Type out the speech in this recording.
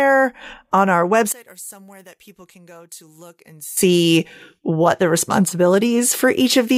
on our website or somewhere that people can go to look and see what the responsibilities for each of